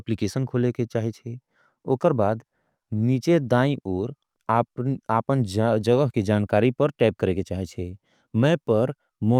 अपलिकेशन खोले के चाहे जे। उकर बाद नीचे दाई और आपन जगह के जानकारी पर टैब करे के चाहे जे। मैपर